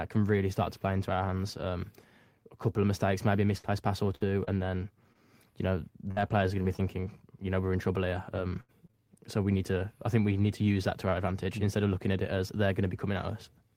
that can really start to play into our hands. Um, a couple of mistakes, maybe a misplaced pass or two, and then you know their players are going to be thinking, you know, we're in trouble here. Um, so we need to, I think we need to use that to our advantage instead of looking at it as they're going to be coming at us.